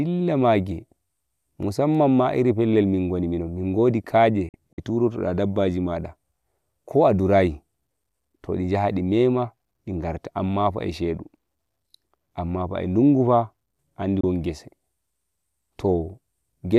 dilla mage musamman irin fellere min goni min godi kade di turo da dabbaji mada ko a ndurayi to di jahadimema di ngarta amma fa e shedu amma fa eh dungu fa hanjum won gese to